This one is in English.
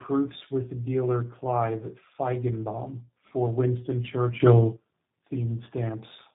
proofs with dealer Clive Feigenbaum for Winston Churchill themed stamps.